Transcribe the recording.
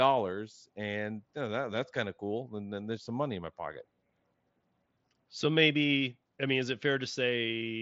dollars, and you know, that, that's kind of cool. And then there's some money in my pocket. So maybe I mean, is it fair to say